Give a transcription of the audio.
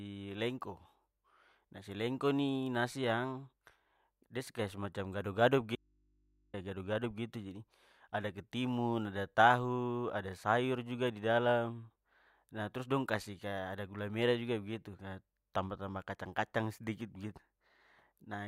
nasi lengko. Nasi lengko nih, nasi yang de su kaya su macam gado-gado begitu kaya gado-gado begitu- jadi ada ketimun, ada tahu, ada sayur juga didalam, nah trus dong kasih kaya ada gula merah juga begitu ka, tambah-tambah kacang-kacang sedikit begitu. Nah